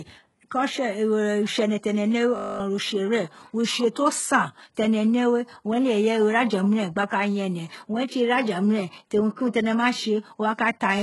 culture utse tẹnẹ nẹ we ọrọnrọn utse rén utse ti o san, teri nẹ wè uwun e le ira ja omiren gba ka yen ẹnẹ uwun né tse iraja omiren, urun ki uwun tẹnẹ tse owa ka ta gha